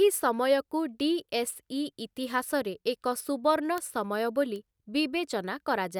ସମୟକୁ ଡିଏସ୍‌ଇ ଇତିହାସରେ ଏକ ସୁବର୍ଣ୍ଣ ସମୟ ବୋଲି ବିବେଚନା କରାଯାଏ